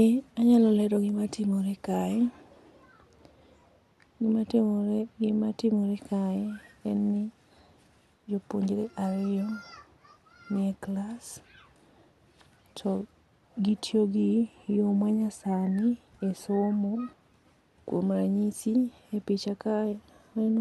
Eeeh, anyalo lero gima timore kae. Gima timore, gima timore kae en ni jopuonjre ariyo nie klas to gitiyo gi yoo ma nyasani e somo kuom ranyisi e picha kae waneno